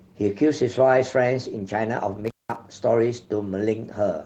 he accuse his wife friends in China of making up stories to malign her